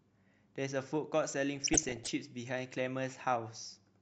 there is a food court selling Fish and Chips behind Clemma's house